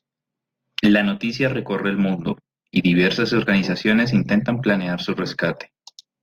La noticia recorre el mundo, y diversas organizaciones intentan planear su rescate.